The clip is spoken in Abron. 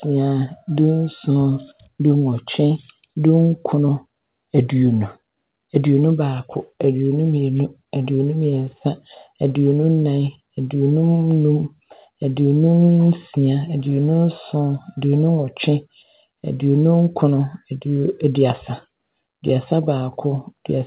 du-nson, du-nwɔtwe, du-nkron, aduonu. Aduonu-baako, aduonu-mmienu, aduonu-mmiɛsa, aduonu-nnan, aduonu-num, aduonu-nsia, aduonu-nson, aduonu-nwɔtwe, aduonu-nkron, aduasa. Aduasa- baako,